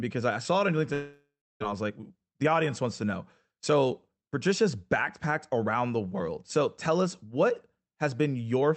because I saw it on your LinkedIn and I was like, the audience wants to know. So, Patricia's backpacked around the world. So, tell us what has been your